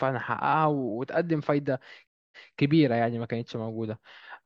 نحققها و- وتقدم فايدة كبيرة يعني ما كانتش موجودة